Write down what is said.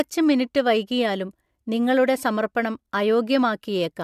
കുറച്ച് മിനിറ്റ് വൈകിയാലും നിങ്ങളുടെ സമർപ്പണം അയോഗ്യമാക്കിയേക്കാം.